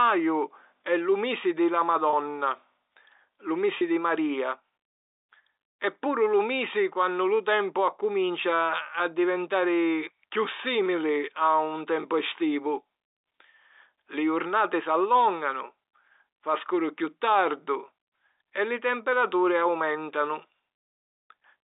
maju è lu misi di la Madonna, lu misi di Marìa. E' puru lu misi quannu lu tempu accumincia a diventari chiù sìmili a un tempu estivu. Li jurnati s'allònganu, fa scuru chiù tardu e li temperaturi aumèntanu: